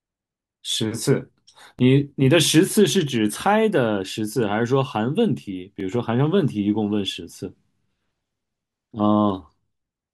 十次，你你的十次是指猜的十次，还是说含问题？比如说含上问题，一共问十次？哦，